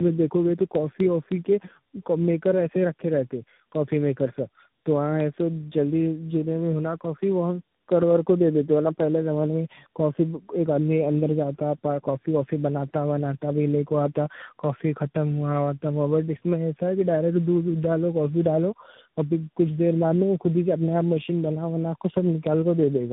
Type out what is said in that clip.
تمہیں دیکھو گئے تو کوفی میکر ایسے رکھے رہتے۔ کوفی میکر سے تو آہ ایسے جلدی جنہیں ہونا، کوفی وہاں کرور کو دے دیتے ہونا۔ پہلے زمانے میں کوفی ایک آدمی اندر جاتا، کوفی بناتا بناتا بھیلے کو آتا، کوفی ختم ہوا ہوا تھا۔ اس میں ایسا کہ ڈائریکٹ دودھ ڈالو، کوفی ڈالو، پھر کچھ دیر بعد اپنے آپ مشین بنا ہونا آپ کو سب نکل کو دے دے